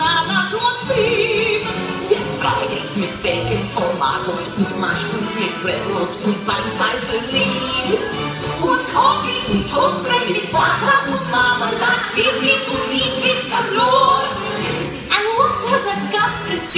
bananas and cream. Then fried eggs with bacon, tomatoes and mushrooms with bread rolls and buns by galore. And what does Augustus